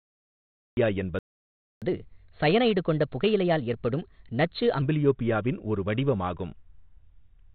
என்பது சயனைடு கொண்ட புகையிலையால் ஏற்படும் நச்சு அம்ப்லியோபியாவின் ஒரு வடிவமாகும்.